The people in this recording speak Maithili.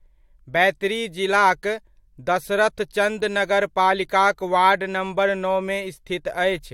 बैतडी जिलाक दसरथचन्द नगरपालिकाक वार्ड नम्बर नओमे स्थित अछि।